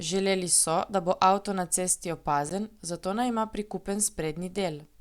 Želeli so, da bo avto na cesti opazen, zato naj ima prikupen sprednji del.